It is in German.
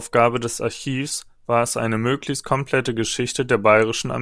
Hauptaufgabe des Archivs war es, eine möglichst komplette Geschichte der Bayerischen